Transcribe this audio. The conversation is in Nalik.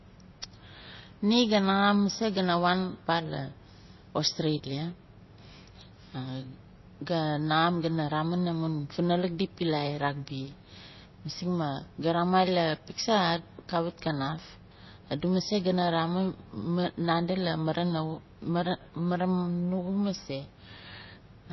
Ni ga naxam mase gana waan mase pala australia ga naxam gana ramin amun funalik di pilai rugby masing maah ga ramaqi la piksa kawit kanaf adu mase gana ramin nandi la mase